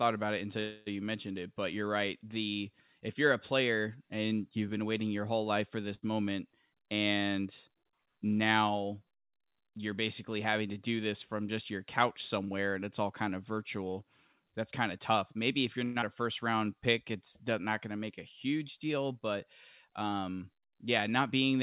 thought about it until you mentioned it, but you're right. The if you're a player and you've been waiting your whole life for this moment and now you're basically having to do this from just your couch somewhere and it's all kind of virtual that's kind of tough maybe if you're a first round pick it's not going to make a huge deal but um yeah not being